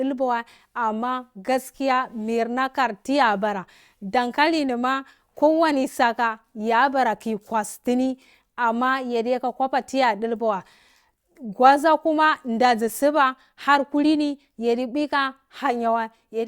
dulba wai gaskiyo, mirna kar taya baa donkdi ni ma kowani saka yobra ki kwasu tini ome yeka kopa tia dulbo wai gwaza kuma ndaku soba ama harkulini yadi pwi ku hanya wai yadi